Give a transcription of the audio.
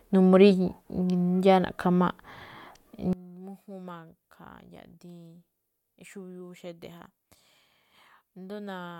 n uu rí na̱ꞌkha̱máꞌ mújúun máꞌ ikhaa yaꞌdiin, xubiuu xede̱ ja. I̱ndo̱ó